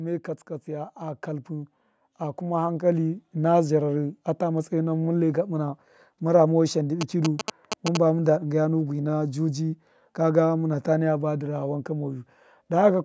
kumai katsṫ katsṫ a hankali ṫna zhararṫ, gta matsayi na mun lai gabṫna mun ramu washashan dṫbṫ kṫdu, mun bana dṫngaya nu gwina juji, kaga muna ta na himba dṫ ra wanka moyu, a dame wanka